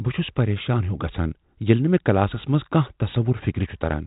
بہٕ چھس پریشان ہیُو گژھان ییٚلہ نہٕ مےٚ کلاسس منٛز کانٛہہ تصور فکر چھ تران۔